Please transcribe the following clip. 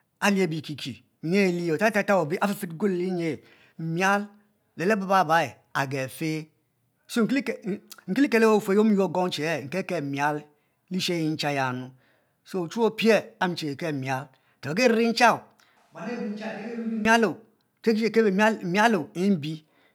ahie bikiki atata obe a feff quel nyi mial le luba bab agefe, so nki li kie eyuor mi yuor you che nkel kel mial lishey ay nchiayi nu, so ochuwue opia ayi mmili che kekel mial teageri ncha buan abe leba te begibi ni mialo te bekelkel mial mbe